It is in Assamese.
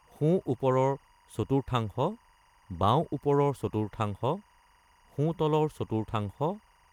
সোঁ ওপৰৰ চতুৰ্থাংশ, বাওঁ ওপৰৰ চতুৰ্থাংশ, সোঁ তলৰ চতুৰ্থাংশ,